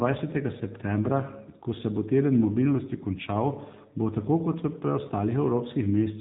Dvaindvajsetega septembra, ko se bo teden mobilnosti končal, bo tako kot v preostalih evropskih mestih,